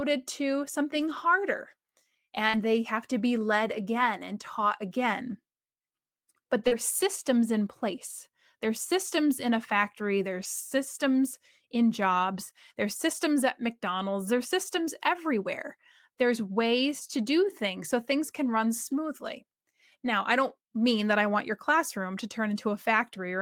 to something harder and they have to be led again and taught again but there's systems in place. There's systems in a factory, there's systems in jobs, there's systems at McDonald's, there's systems everywhere. There's ways to do things so things can run smoothly. Now, I don't mean that I want your classroom to turn into a factory or